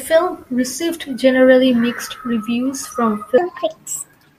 film received generally mixed reviews from film critics.